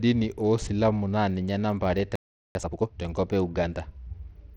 dini oosilamu naa ninye namba are tesapuko tenkop e Uganda